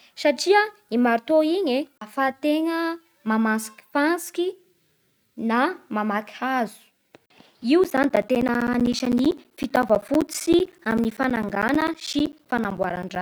satria i maritô iny e ahafahantegna mamantsiky fantsiky na mamaky hazo, io zany da tena anisagny fitaova fototsy amin'ny fanagana sy fanambora-draha